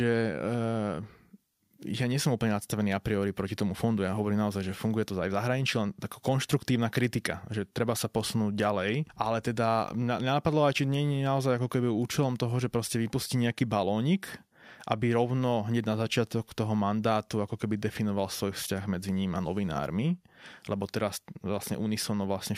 že... E ja nie som úplne nadstavený a priori proti tomu fondu. Ja hovorím naozaj, že funguje to aj v zahraničí, len taká konštruktívna kritika, že treba sa posunúť ďalej. Ale teda napadlo aj, či nie je naozaj ako keby účelom toho, že proste vypustí nejaký balónik, aby rovno hneď na začiatok toho mandátu ako keby definoval svoj vzťah medzi ním a novinármi, lebo teraz vlastne unisono vlastne